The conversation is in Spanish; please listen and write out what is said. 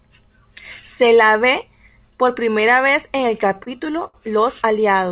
Se la ve por primera vez en el capítulo "Los aliados".